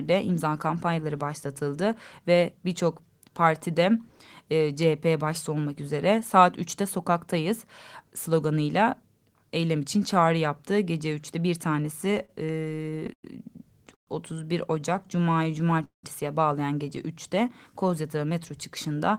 İmza kampanyaları başlatıldı ve birçok partide e, ıı, CHP başta olmak üzere saat 3'te sokaktayız sloganıyla eylem için çağrı yaptı. Gece 3'te bir tanesi e, ıı, 31 Ocak Cuma'yı Cumartesi'ye bağlayan gece 3'te Kozyatağı metro çıkışında